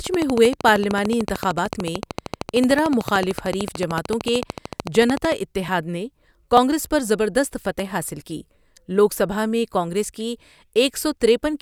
میں ہوئے پارلیمانی انتخابات میں، اندرا مخالف حریف جماعتوں کے جنتا اتحاد نے کانگریس پر زبردست فتح حاصل کی، لوک سبھا میں کانگریس کی ایک سو تِریپن